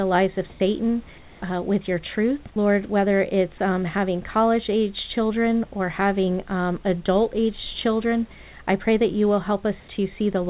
the lies of Satan, uh, with your truth. Lord, whether it's um, having college age children or having um, adult age children, I pray that you will help us to see the